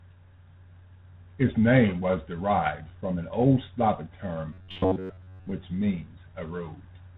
Its name was derived from an old Slavic term "choda", which means a road.